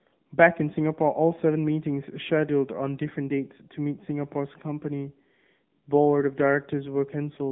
back in Singapore all seven meetings scheduled on different dates to meet the Singapore's company board of directors were cancelled